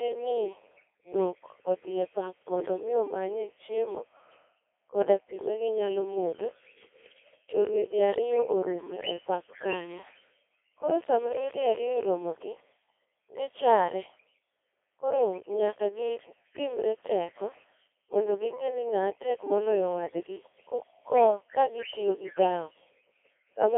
en ni dhok odhiye pap mondo omi omanye chiemo koda pi maginyalo modho, to rwedhi ariyo oromo e pap kanyo, koro sama rwedhi ariyo oromogi, gichare, koro nyaka gipimre teko mondo ging'e ni ng'a tek moloyo wadgi ka gitiyo gi dhawo. Sama